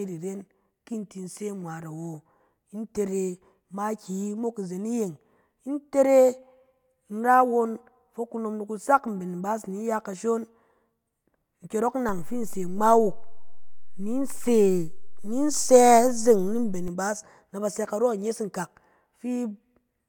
iren, ki in tin se ngmaat awo. Ntere makiyi mok izen iye, ntere, in ra won fok kunom kusak mben ibaas ni ya kashon. Nkyɔrɔk nang fi in se ngma wuk, ni se, ni sɛ zeng ni mben ibaas, na ba sɛ karɔ inyes nkak fi